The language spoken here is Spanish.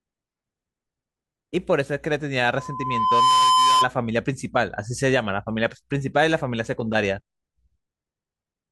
Y por eso es que le tenía resentimiento Neji a la familia principal, así se llama, la familia principal y la familia secundaria.